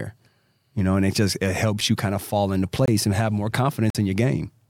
You know, and it just it helps you kind of fall into place and have more confidence in your game.